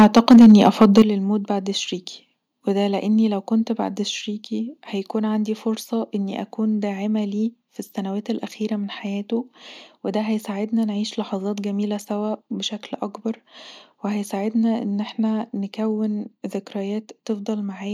اعتقد اني افضل الموت بعد شريكي وده لأني لو كنت بعد شريكي هيكون عندي فرصة اني اكون داعمه ليه في السنوات الأخيره من حياتهودا هيساعدنا نعيش لحظات جميلة سوا بشكل أكبر وهيساعدنا ان احنا نكون ذكريات تفضل معايا